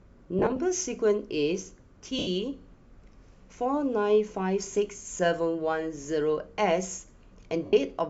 number sequence is T four nine five six seven one zero S and date of